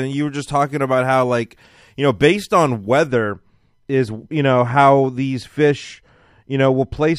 and you were just talking about how, like, you know, based on weather, is you know how these fish you know will place